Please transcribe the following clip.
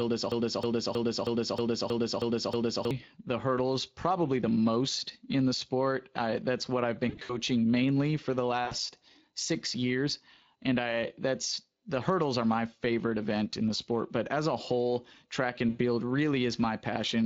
the hurdles probably the most in the sport. I, that's what I've been coaching mainly for the last six years, and I that's the hurdles are my favorite event in the sport, but as a whole, track and field really is my passion,